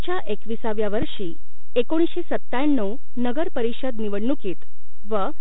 एकविसाव्या वर्षी एकोणीसशे सत्त्याण्णऊ नगर परिषद निवडणुकीत व